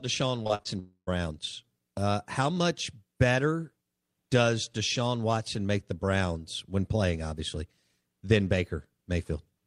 Deshaun Watson Browns. Uh, how much better does Deshaun Watson make the Browns when playing, obviously, than Baker Mayfield?